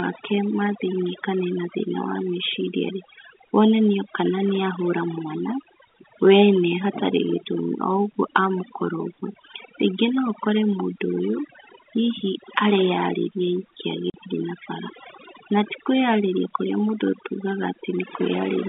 make ma thĩiniĩ kana ena mathĩna ma meciria-rĩ, wone nĩ oka na nĩ ahũra mwana wene hatarĩ gĩtũmi o ũguo a mũkora ũguo. Rĩngĩ no ũkore mũndũ ũyũ, hihi areyarĩria e iki agĩthiĩ na bara na tĩ kwĩarĩria kũrĩa tugaga atĩ mũndũ nĩ kwarĩria